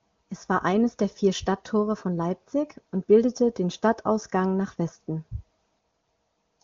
Es war eines der vier Stadttore von Leipzig und bildete den Stadtausgang nach Westen.